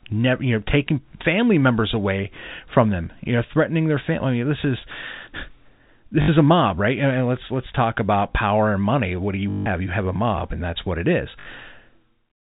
never you know taking family members away from them, you know threatening their family. I mean, this is this is a mob, right? And let's let's talk about power and money. What do you have? You have a mob, and that's what it is.